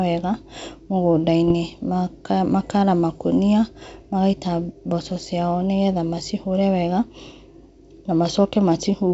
wega mũgũnda inĩ makara makũnĩa magaĩta mboco ciao nĩgetha macĩhũre wega, na macoke macihũhe